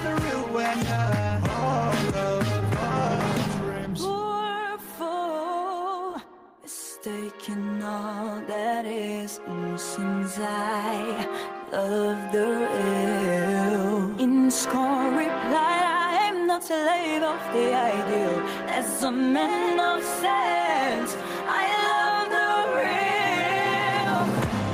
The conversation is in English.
the real way night All of my dreams poor fool, Mistaken all that is And seems I love the real scorn replied, I am not a slave of the ideal, as a man of sense.